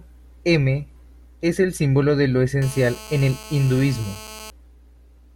es el símbolo de lo esencial en el hinduismo.